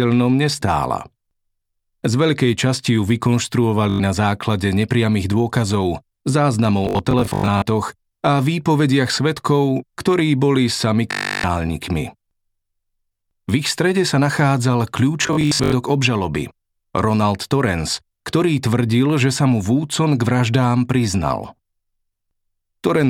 nestála. Z veľkej časti ju vykonštruovali na základe nepriamých dôkazov, záznamov o telefonátoch a výpovediach svetkov, ktorí boli sami kriminálnikmi. V ich strede sa nachádzal kľúčový svedok obžaloby, Ronald Torrens, ktorý tvrdil, že sa mu Vúcon k vraždám priznal. Toren